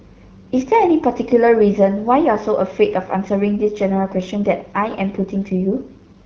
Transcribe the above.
is there any particular reason why you are so afraid of answering this general question that I am putting to you